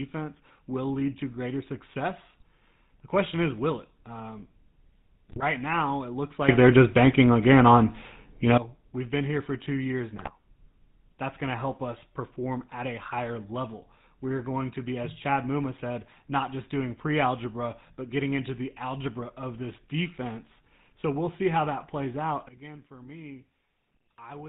defense, will lead to greater success? The question is, will it? Um, right now, it looks like they're just banking again on, you know, we've been here for two years now. That's going to help us perform at a higher level. We're going to be, as Chad Muma said, not just doing pre algebra, but getting into the algebra of this defense. So we'll see how that plays out. Again, for me, I would